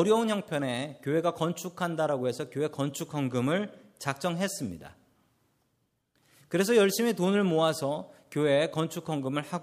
어려운 형편에 교회가 건축한다라고 해서 교회 건축 헌금을 작정했습니다. 그래서 열심히 돈을 모아서 교회 건축 헌금을 하고